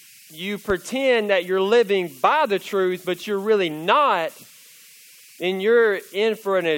you pretend that you're living by the truth, but you're really not, and you're in for an